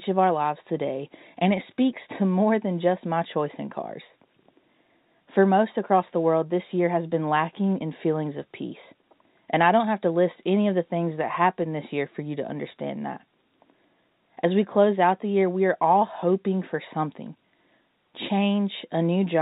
of our lives today, and it speaks to more than just my choice in cars. For most across the world, this year has been lacking in feelings of peace. And I don't have to list any of the things that happened this year for you to understand that. As we close out the year, we are all hoping for something change, a new